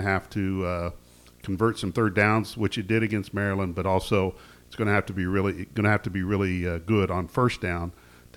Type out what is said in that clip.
have to uh, convert some third downs, which it did against Maryland, but also it's going to have to be really going to have to be really uh, good on first down